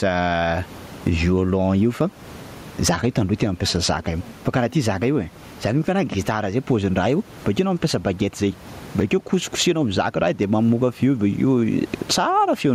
mampiasa violent io fa, zaka io, Tandroy tena mampiasa zaka io fa kara ty zaka io zaka io ein! _x000D_ Zaka kara gitara zay pôzin"ny raha io, bakeo anao mampiasa bagety zay; bakeo kosokosehinao amin'ny zaka io raha de mamoka feo bakeo, tsara feon'ny